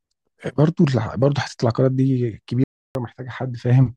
برضو الع- برضو حته العقارات دي كبيره ومحتاجه حد فاهم